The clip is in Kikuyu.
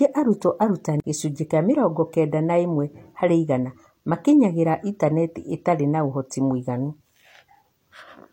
a arutwo arutani (gĩcunjĩ kĩa mĩrongokenda na ĩmwe harĩ igana) makinyagĩra intaneti ĩtarĩ na ũhoti mũiganu.